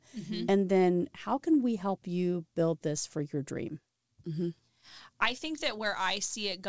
mm-hmm. and then how can we help you build this for your dream mm-hmm. i think that where i see it